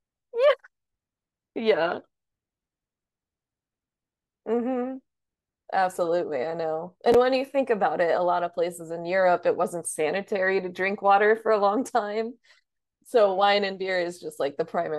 Yeah. Yeah. hmm Absolutely, I know. And when you think about it, a lot of places in Europe, it wasn't sanitary to drink water for a long time. So wine and beer is just like the primary